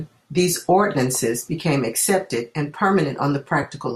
these ordinances became accepted and permanent on the practical